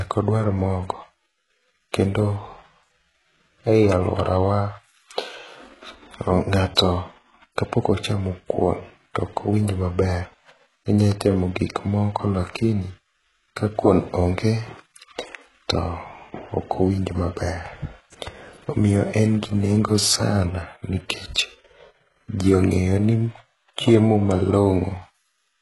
nyaka odwar mogo kendo ei aluorawa ng'ato kapok ochamo kuon tok owinj maber ,onyalo chamo gik moko lakini ka kuon ong'e to ok owinj maber ,omiyo en gi neng'o sana nikech ji ong'eyo ni chiemo malong'o